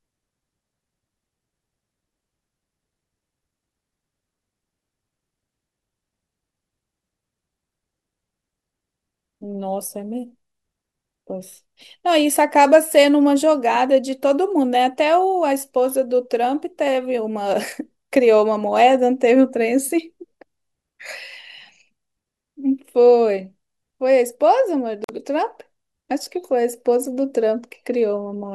Nossa, é mesmo. Pois. Não, isso acaba sendo uma jogada de todo mundo, né? Até o, a esposa do Trump teve uma, criou uma moeda, não teve um trem assim. Foi. Foi a esposa, amor, do Trump? Acho que foi a esposa do Trump que criou uma